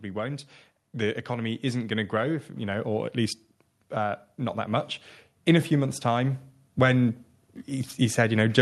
won't. The economy isn't going to grow, if, you know, or at least uh, not that much. In a few months' time, when he, he said, you know, judge,